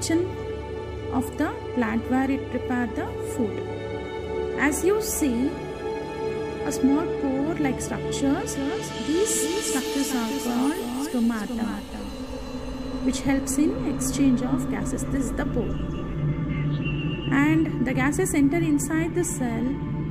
kitchen of the plant where it prepares the food. As you see a small pore-like structures. These structures are called stomata which helps in exchange of gases. This is the pore. And the gases enter inside the cell,